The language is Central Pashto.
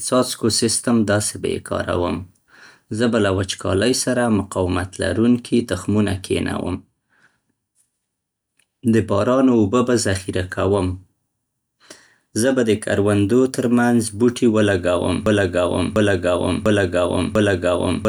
څاڅکو سیسټم داسې به يې کاروم. زه به له وچکالۍ سره مقاومت لرونکي تخمونه کښینوم. د باران اوبه به ذخیره کوم. زه به د کروندو ترمنځ بوټي ولګوم